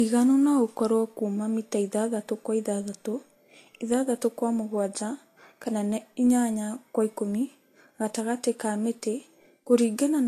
Ũtiganu no ũkorwo kuuma mita ithathatũ kwa ithathatũ , ithathatũ kwa mũgwanja, kana inyanya kwa ikũmi gatagatĩ ka mĩtĩ kũrĩnga